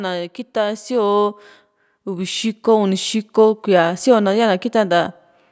kita sioo uvi xiko uni xiko kuíaa síona yana kiata ntaa